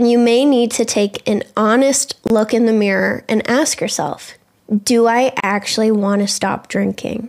you may need to take an honest look in the mirror and ask yourself Do I actually want to stop drinking?